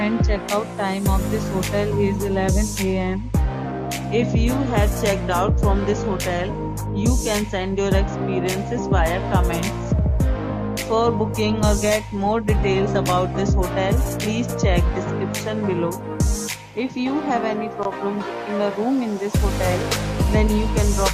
and check-out time of this hotel is 11 a.m. If you have checked out from this hotel, you can send your experiences via comments. For booking or get more details about this hotel, please check description below. If you have any problem in a room in this hotel, then you can drop